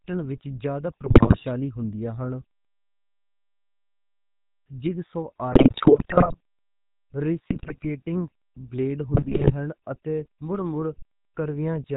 کٹنے وچ جادا پربھاوشالی ہندیاں نیں۔ جِگ سا آری چھوٹا، رِسِپریکیٹنگ بلیڈ ہندی اے اتے مُڑ مُڑ کروائیاں جا